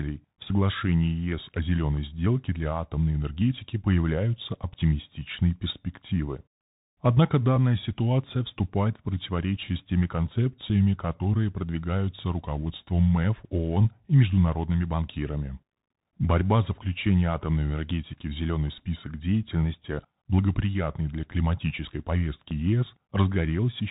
в соглашении ЕС о зеленой сделке для атомной энергетики появляются оптимистичные перспективы. Однако данная ситуация вступает в противоречие с теми концепциями, которые продвигаются руководством МЭФ, ООН и международными банкирами. Борьба за включение атомной энергетики в зеленый список деятельности благоприятный для климатической повестки ЕС, разгорелась